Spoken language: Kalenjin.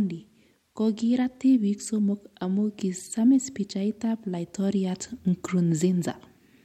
Kogirat tibiik somok amu kiisamis pichait ab laitoryat Nkurunzinza